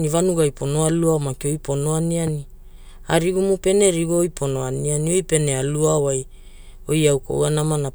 Vanugai pono alu ao oi maki pono aniani. Arigumu pene rigo oi pno aniani, oi pene alu ao ai, oi au kwaua namana